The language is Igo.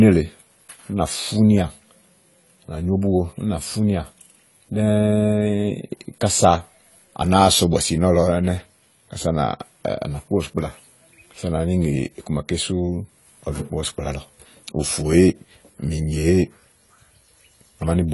nélèe ú nà fú nìà, à nà nyó búwo ú nà fúnìà ɖɛ́ɛ́ kása à nàáa so bɔ̀sì nɔ̀lɔ ɛnɛ́, ása à nà kpó bɔ̀sìkplà, àsa à nàá ni ŋè iku maké sú ɔwɔ ɖòo kpo bɔ̀sìkplà lɔ ùfù ééè mìnyè èéè, amánibo